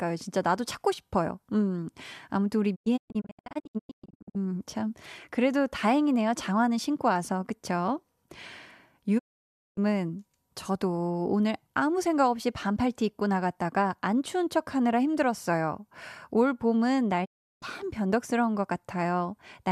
진짜 나도 찾고 싶어요. 음. 아무튼 우리 미애님의 따님이, 음, 참. 그래도 다행이네요. 장화는 신고 와서. 그쵸? 유가을님은 저도 오늘 아무 생각 없이 반팔티 입고 나갔다가 안 추운 척 하느라 힘들었어요. 올 봄은 날씨가 참 변덕스러운 것 같아요.